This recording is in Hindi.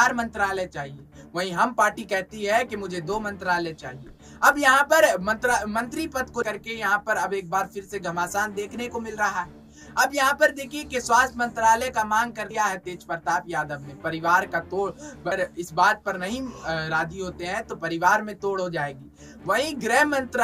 चार मंत्रालय चाहिए वहीं हम पार्टी कहती है कि मुझे दो मंत्रालय चाहिए अब यहाँ पर मंत्र मंत्री पद को लेकर के यहाँ पर अब एक बार फिर से घमासान देखने को मिल रहा है अब यहाँ पर देखिए कि स्वास्थ्य मंत्रालय का मांग कर लिया है तेज प्रताप यादव ने परिवार का तोड़ अगर इस बात पर नहीं राजी होते हैं तो परिवार में तोड़ हो जाएगी वहीं गृह मंत्रालय